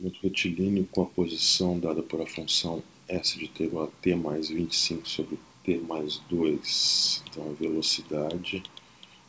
retilíneo com a posição dada por a função S de T igual a T mais 25 sobre T mais 2. Então, a velocidade